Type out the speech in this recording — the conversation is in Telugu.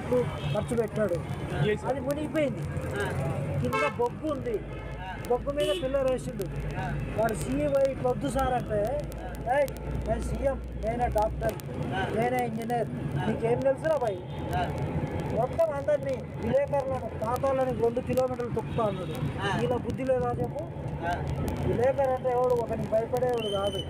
కోట్లు ఖర్చు పెట్టాడు అది మునిగిపోయింది కింద బొగ్గు ఉంది బొగ్గు మీద పిల్లర్ వేసిండు వాడు సీఎం e ఇట్లా వద్దు సార్ అంటే నేను సీఎం నేనే డాక్టర్ నేనే ఇంజనీర్ నీకేం తెలుసురా బాయ్ మొత్తం అందరినీ విలేకరులను పాతాలని రెండు కిలోమీటర్లు తొక్కుతా అన్నాడు ఇలా బుద్ధి లేదా చెప్పు విలేకరు అంటే ఎవడు ఒకరిని భయపడేవాడు కాదు